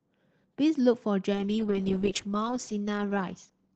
please look for Jami when you reach Mount Sinai Rise